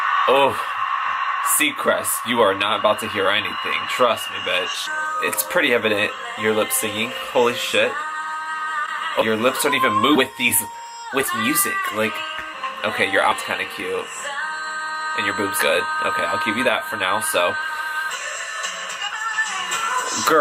oh, Seacrest, you are not about to hear anything. Trust me, bitch. It's pretty evident your lip singing. Holy shit. your lips aren't even moving with these, with music. Like, okay, your outfit's kind of cute and your boobs good. Okay, I'll give you that for now, so.